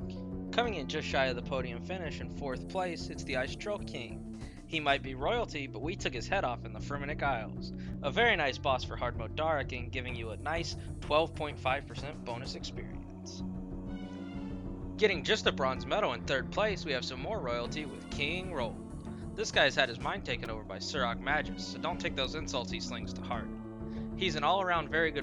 Coming in just shy of the podium finish in fourth place, it's the Ice Troll King. He might be royalty, but we took his head off in the Fremennik Isles. A very nice boss for hard mode Dharoking, giving you a nice 12.5% bonus experience. Getting just a bronze medal in third place, we have some more royalty with King Roald. This guy's had his mind taken over by Surok Magis, so don't take those insults he slings to heart. He's an all-around very good